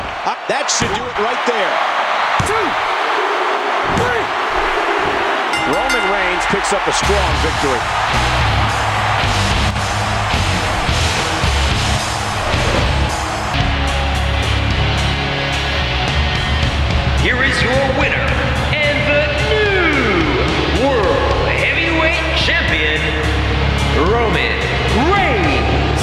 I, uh, that should do it right there. Two, three. Roman Reigns picks up a strong victory. Roman Reigns.